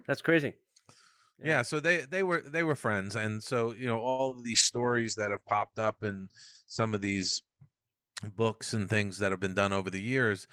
that's crazy. Yeah. yeah, so they they were they were friends, and so you know all of these stories that have popped up in some of these books and things that have been done over the years